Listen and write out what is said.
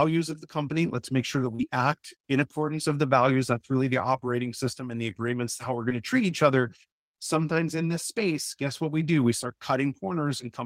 values of the company. Let's make sure that we act in accordance of the values. That's really the operating system and the agreements, how we're going to treat each other. Sometimes in this space, guess what we do? We start cutting corners and